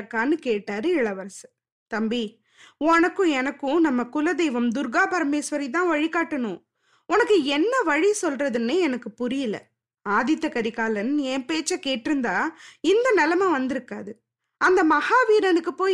சொல்றியாக்கான்னு கேட்டாரு இளவரசர் தம்பி உனக்கும் எனக்கும் நம்ம குலதெய்வம் துர்கா பரமேஸ்வரி தான் வழிகாட்டணும் உனக்கு என்ன வழி சொல்றதுன்னு எனக்கு புரியல ஆதித்த கரிகாலன் என் பேச்ச கேட்டிருந்தா இந்த நிலைமை வந்திருக்காது அந்த மகாவீரனுக்கு போய்